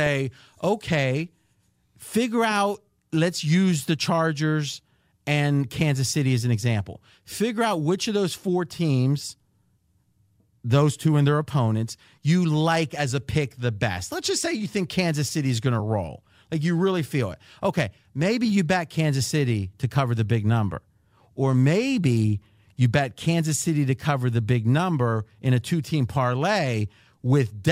say, okay, figure out, let's use the Chargers and Kansas City as an example. Figure out which of those four teams those two and their opponents you like as a pick the best. Let's just say you think Kansas City is going to roll. Like you really feel it. Okay, maybe you bet Kansas City to cover the big number. Or maybe you bet Kansas City to cover the big number in a two team parlay with